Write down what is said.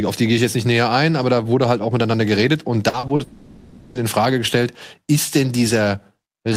auf die gehe ich jetzt nicht näher ein, aber da wurde halt auch miteinander geredet und da wurde in Frage gestellt, ist denn dieser